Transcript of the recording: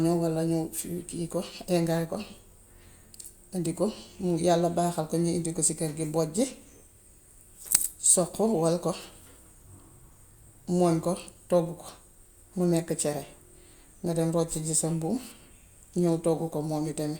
a walla ñu kii ko eengere ko, undi ko, yàlla baaxal ko ñu undi ko si kër gi bojji, soq, wol ko, mooñ ko, toggu ko mu nekk cere. Nga dem rocci ji sa mbuum ñów togg ko moom itamit